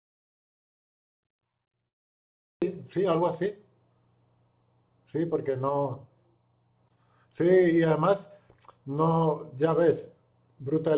sí, sí, algo así. Sí, porque no. Sí, y además, no, ya ves,